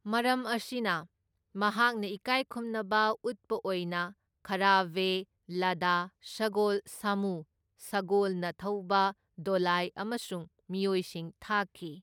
ꯃꯔꯝ ꯑꯁꯤꯅ, ꯃꯍꯥꯛꯅ ꯏꯀꯥꯏꯈꯨꯝꯅꯕ ꯎꯠꯄ ꯑꯣꯏꯅ ꯈꯥꯔꯥꯚꯦꯂꯥꯗꯥ ꯁꯒꯣꯜ, ꯁꯥꯃꯨ, ꯁꯒꯣꯜꯅ ꯊꯧꯕ ꯗꯣꯂꯥꯏ ꯑꯃꯁꯨꯡ ꯃꯤꯑꯣꯏꯁꯤꯡ ꯊꯥꯈꯤ꯫